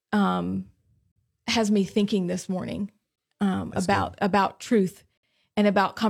um, has me thinking this morning um, about good. about truth and about